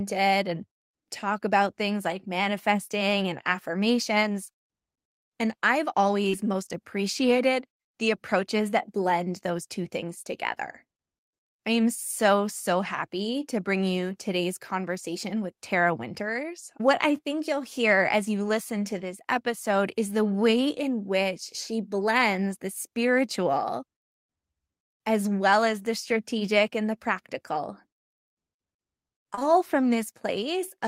oriented and talk about things like manifesting and affirmations. And I've always most appreciated the approaches that blend those two things together. I am so, so happy to bring you today's conversation with Tara Winters. What I think you'll hear as you listen to this episode is the way in which she blends the spiritual as well as the strategic and the practical all from this place